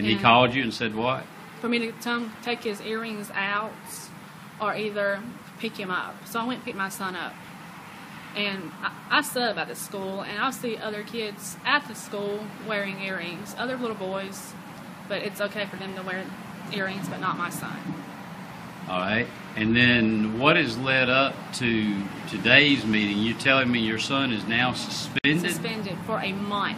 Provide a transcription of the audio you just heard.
and, he called you and said what? For me to come take his earrings out or either pick him up. So I went and picked my son up. And I, I sub at the school, and i see other kids at the school wearing earrings, other little boys, but it's okay for them to wear earrings, but not my son. All right. And then what has led up to today's meeting? You're telling me your son is now suspended? Suspended for a month.